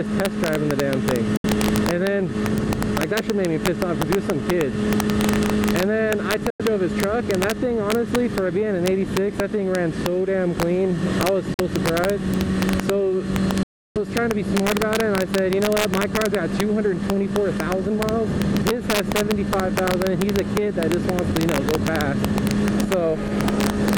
just test driving the damn thing? And then, like that should make me pissed off because he was some kid. And then I test drove his truck, and that thing, honestly, for being an 86, that thing ran so damn clean. I was so surprised. So was trying to be smart about it, and I said, you know what, my car's got 224,000 miles, his has 75,000, and he's a kid that just wants to, you know, go fast. So